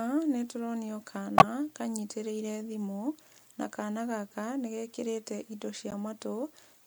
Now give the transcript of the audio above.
nĩtũronio kana, kanyitĩrĩire thimũ, na kana gaka nĩgekĩrĩte indo cia matũ,